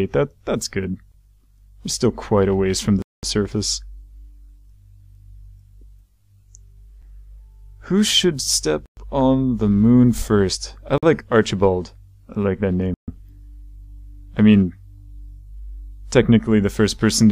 that, that's good. We're still quite a ways from the surface. Who should step on the moon first? I like Archibald. I like that name. I mean, technically the first person to